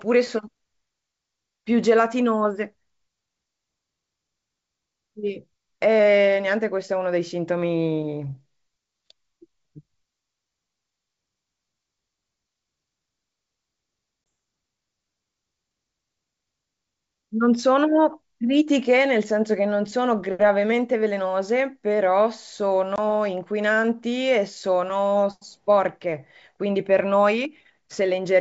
oppure sono più gelatinose. Sì. E niente, questo è uno dei sintomi. Non sono critiche, nel senso che non sono gravemente velenose, però sono inquinanti e sono sporche. Quindi per noi, se le